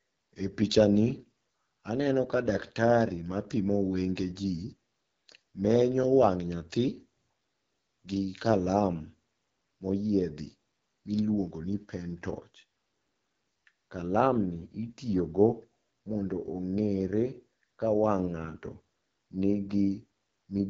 E pichani aneno ka daktari mapimo wenge jii menyo wang' nyathi gi kalam moyiedhi miluongoni pen torch. Kalamni itiyogo mondo ong'ere ka wang' ng'ato nigi